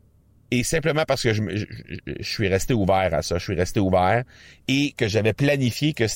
et simplement parce que je, je, suis resté ouvert à ça, je suis resté ouvert et que j'avais planifié que